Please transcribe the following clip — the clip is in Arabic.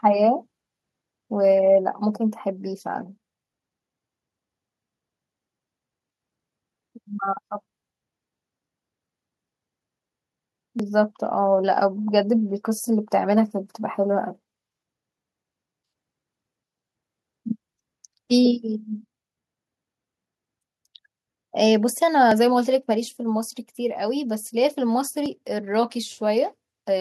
حياة ولا ممكن تحبيه فعلا ما- بالظبط اه لا بجد القصص اللي بتعملها كانت بتبقى حلوة قوي في آه، بصي انا زي ما قلت لك ماليش في المصري كتير قوي بس ليا في المصري الراقي شوية آه،